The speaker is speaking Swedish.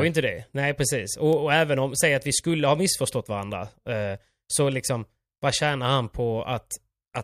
var ju inte det. Nej, precis. Och, och, även om, säg att vi skulle ha missförstått varandra, eh, så liksom, vad tjänar han på att